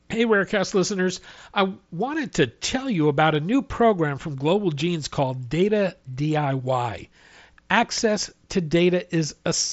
Hey, Rarecast listeners, I wanted to tell you about a new program from Global Genes called Data DIY. Access to data is